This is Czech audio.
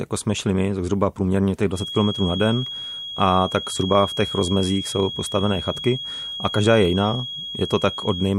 jako jsme šli my, tak zhruba průměrně těch 20 km na den a tak zhruba v těch rozmezích jsou postavené chatky a každá je jiná. Je to tak od